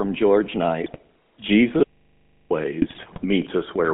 from George Knight Jesus always meets us where